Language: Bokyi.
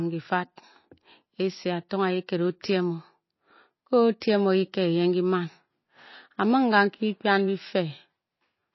kifad a-tong a kiked o-tiem o, o-o tiem o kiked kiyen ki man, a-ming kanki byipian bife